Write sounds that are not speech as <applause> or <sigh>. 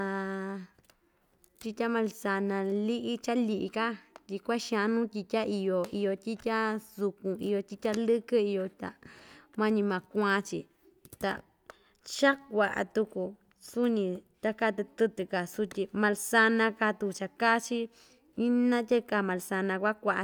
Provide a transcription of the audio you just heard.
<hesitation> tyitya manzana liꞌi cha liꞌi‑ka tyi kuaxan nuu tyitya iyo iyo tyitya sukun iyo tyitya lɨkɨ iyo ta mañi maa kuaan‑chi ta cha kuaꞌa tuku suñi ta kaa tu tɨtɨ kaa sutyi manzana kaa tuku cha kaa‑chi ina tyeekaa manzana kuaꞌa